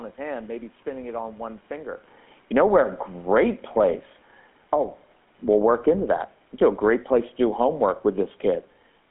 in his hand, maybe spinning it on one finger. You know, we're a great place. Oh, we'll work into that. We'll do a great place to do homework with this kid.